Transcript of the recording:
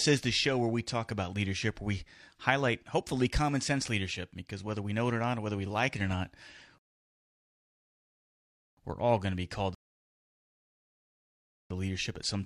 is the show where we talk about leadership, where we highlight, hopefully, common sense leadership, because whether we know it or not, or whether we like it or not, we're all going to be called to leadership at some